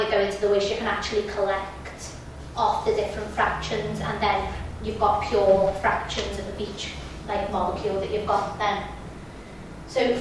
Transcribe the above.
it go into the waste, you can actually collect off the different fractions, and then you've got pure fractions of the beach like molecule that you've got then. So